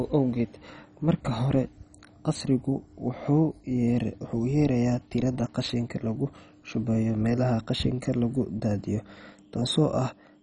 awgood. Marka hore, qasrigu wuxuu yareeyaa tirada qashinka lagu shubo meelaha qashinka lagu daadiyo, taasoo hoos